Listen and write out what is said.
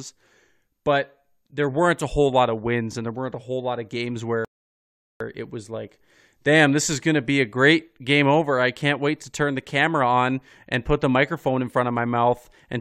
but there weren't a whole lot of wins and there weren't a whole lot of games where it was like, damn, this is going to be a great game over. I can't wait to turn the camera on and put the microphone in front of my mouth and